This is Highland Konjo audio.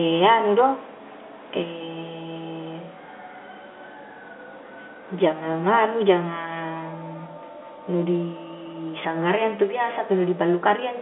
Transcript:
anu do, jangang anu jangang nu di sanggarayya intu biasa atau ni pallu kari iya intu